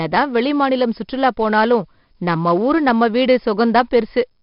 என்னதான் வெளி மாநிலம் சுற்றுலா போனாலும், நம்ம ஊரு நம்ம வீடு சுகம் தான் பெரிசு.